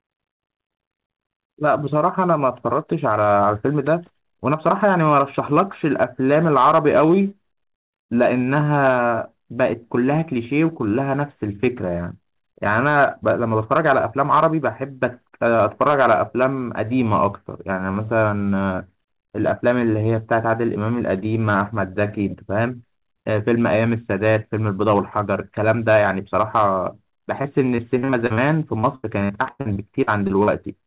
لا بصراحة أنا ما اتفرجتش على على الفيلم ده وأنا بصراحة يعني ما رشحلكش الأفلام العربي قوي لأنها بقت كلها كليشيه وكلها نفس الفكرة يعني يعني أنا ب... لما بتفرج على أفلام عربي بحب أت- أتفرج على أفلام قديمة أكتر يعني مثلا الافلام اللي هي بتاعت عادل امام القديم مع احمد زكي انت فاهم آه، فيلم ايام السادات فيلم البيضة والحجر الكلام ده يعني بصراحة بحس ان السينما زمان في مصر كانت احسن بكتير عن دلوقتي